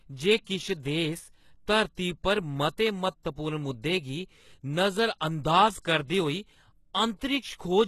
जे किश देस धरती पर मते म्हत्तवपूर्ण मुद्दें गी नजरअंदाज करदे होई अंतरिक्ष खोज